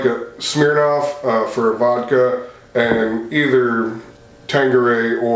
a Smirnoff uh, for a vodka and either Tanqueray